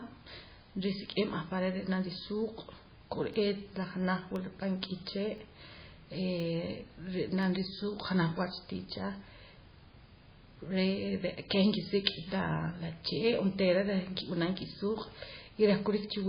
risik'im ahpare' ri'nam risuuq' kore'eet la janaj wula pan k'ichee' ee nri'nam risuuq' janaj wachtii cha ree re' keh nkisik' la la chee' onteera reh nkib'anam kisuuq' y reh kurik chi